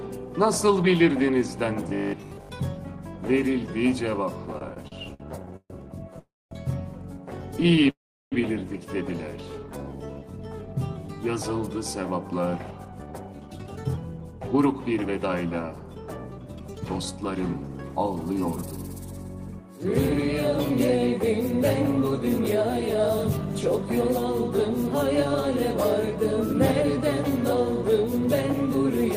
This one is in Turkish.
Nasıl bilirdiniz dendi, verildi cevaplar. İyi bilirdik dediler.'' yazıldı sevaplar. Buruk bir vedayla dostlarım ağlıyordu. Yürüyen geldim ben bu dünyaya Çok yol aldım hayale vardım Nereden daldım ben bu